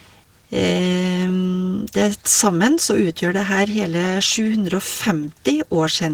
Det t sammen så utgjør det her hele sju hundre og femti